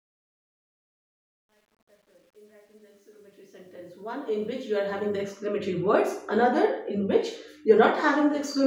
are two kinds of writing pattern in writing the exclamatory sentence. One in which you are having the exclamatory words, another in which you're not having the exclamatory